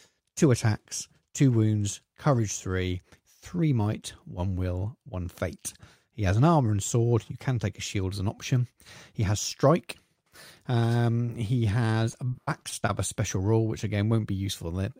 two attacks, two wounds, courage three, three might, one will, one fate. He has an armor and sword. You can take a shield as an option. He has strike. Um, he has a backstab, a special rule, which again won't be useful in